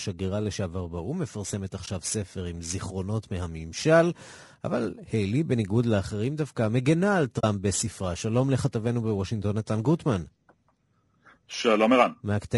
השגרירה לשעבר באו"ם, מפרסמת עכשיו ספר עם זיכרונות מהממשל. אבל היילי, בניגוד לאחרים דווקא, מגנה על טראמפ בספרה. שלום לכתבנו בוושינגטון, נתן גוטמן. שלום ערן. מהקטעים